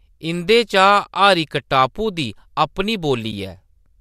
इंʼदे चा हर इक टापू दी अपनी बोल्ली ऐ।